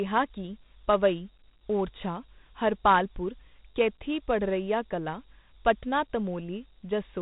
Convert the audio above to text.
ਕਿਹਾ ਕੀ ਪੋਵਈ, ਓਰਛਾ, ਹਰਪਾਲਪੁਰ, ਕੈਥੀ ਪੜ੍ਹਰਿਆ ਕਲਾ, ਪਟਨਾ ਤਮੌਲੀ, ਜੱਸੋ,